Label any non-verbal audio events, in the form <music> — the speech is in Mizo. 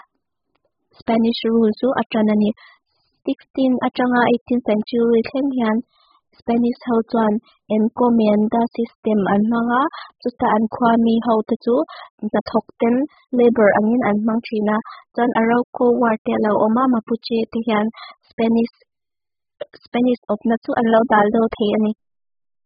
Spanish rule txua a txana ni. 16 a txana 18th century tem hi an, Spanish hau txuan encomienda sistem anmang a. Txuta ankua mi hau te txua. Na tok ten labor angin anmang txina. Txuan aroko war te lau. Oma Mapuche te hi an, Spanish. <hesitation> Spanish opna txua anlawin talo te ane.